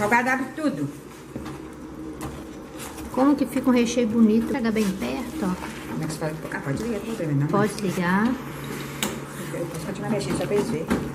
salgado abre tudo. Como que fica um recheio bonito. vou chegar bem perto, ó. Pode ligar, pode ligar. Né? Pode ligar. Eu posso continuar mexendo só pra eles verem.